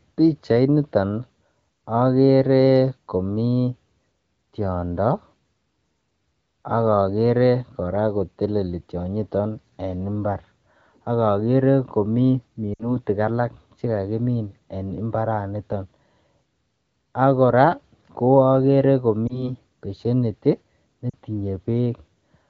pichainiton agere komi tiondo ak agere koteleli tionyiton en imbar ak agere komi minutik alak che kakimin en imbaranito ak kora agere komi basienit netinye beek.